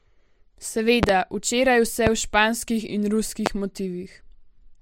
Seveda včeraj vse v španskih in ruskih motivih.